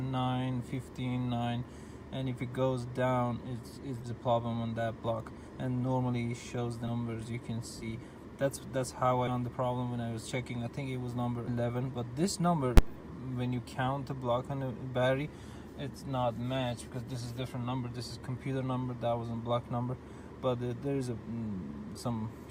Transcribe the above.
15.9 and if it goes down it's, it's a problem on that block and normally shows the numbers you can see that's that's how I found the problem when I was checking I think it was number 11 but this number when you count the block on the battery it's not matched because this is different number this is computer number that was a block number but there is a mm, some